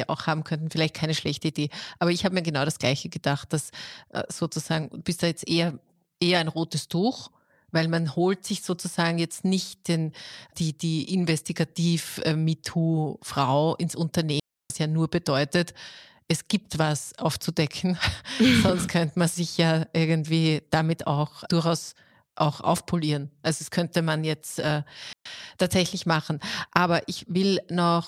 auch haben könnten, vielleicht keine schlechte Idee. Aber ich habe mir genau das Gleiche gedacht, dass äh, sozusagen, du bist da jetzt eher, eher ein rotes Tuch, weil man holt sich sozusagen jetzt nicht den, die, die investigativ äh, MeToo-Frau ins Unternehmen, was ja nur bedeutet, es gibt was aufzudecken. Sonst könnte man sich ja irgendwie damit auch durchaus auch aufpolieren. Also das könnte man jetzt äh, tatsächlich machen. Aber ich will noch,